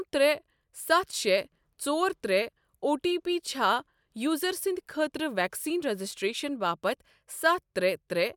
ترےٚ ستھ شےٚ ژور ترےٚ او ٹی پی چھا یوزر سٕنٛدۍ خٲطرٕ ویکسین رجسٹریشن باپتھ ستھ ترےٚ ترےٚ